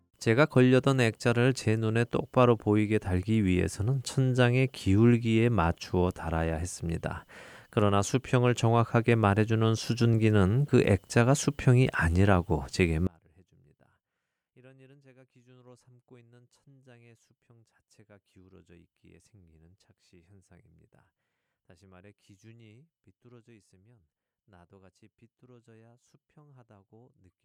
제가 걸려던 액자를 제 눈에 똑바로 보이게 달기 위해서는 천장의 기울기에 맞추어 달아야 했습니다. 그러나 수평을 정확하게 말해주는 수준기는 그 액자가 수평이 아니라고 제게 말을 해줍니다. 이런 일은 제가 기준으로 삼고 있는 천장의 수평 자체가 기울어져 있기에 생기는 착시 현상입니다. 다시 말해 기준이 비뚤어져 있으면 나도 같이 비뚤어져야 수평하다고 느끼는